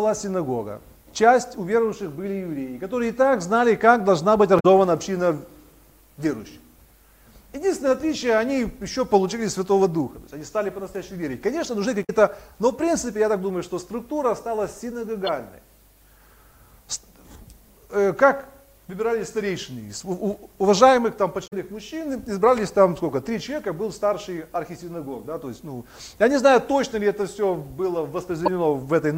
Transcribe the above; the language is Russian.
была синагога. Часть уверовавших были евреи, которые и так знали, как должна быть организована община верующих. Единственное отличие, они еще получили Святого Духа, то есть они стали по-настоящему верить. Конечно, нужны какие-то, но в принципе, я так думаю, что структура стала синагогальной. Э, как выбирались старейшины, из уважаемых там почтенных мужчин, избрались там сколько, три человека, был старший архисинагог, да, то есть, ну, я не знаю точно ли это все было воспроизведено в этой